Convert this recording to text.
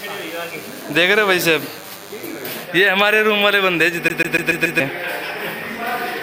ने। देख रहे भाई साहब ये हमारे रूम वाले बंदे जितने हैं